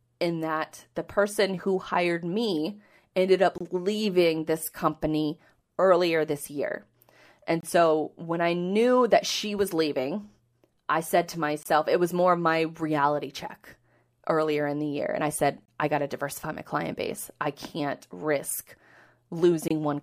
in that the person who hired me ended up leaving this company earlier this year. And so when I knew that she was leaving, I said to myself, it was more my reality check earlier in the year. And I said, I got to diversify my client base. I can't risk losing one